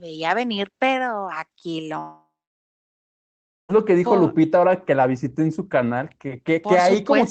veía venir, pero a kilómetros. lo que dijo Lupita ahora que la visité en su canal, que, ahí como